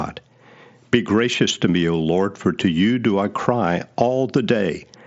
Be gracious to me, O Lord, for to you do I cry all the day.